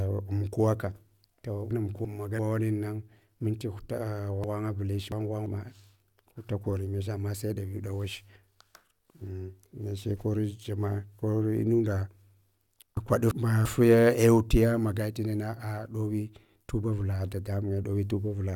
amkuwa ka, to magana amkuwa ɗin nan minti huta ghwang ghwang ghwanga vdich ma guda kor mech ama sai ɗawi ɗawa che an neche korichi ma ko inunda ma kwaɗaf ya ew tiya magai tinana a ɗowi tuba avla dadamunye dowi tuba avla